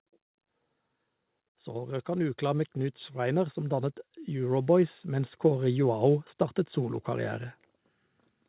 Så røk han uklar med Knut Schreiner, som dannet Euroboys, mens Kåre Joao startet solokarriere.